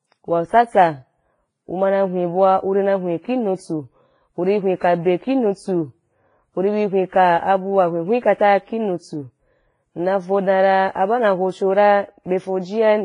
wa tsatsa u ma na hwen abua u hwe ki nutsu u ri hwe ka be ki nutsu u ri bi hwen ka abu wa hwen hwen kata ki nutsu nna vou dan ra a ba na ho cho ra be fo aji wa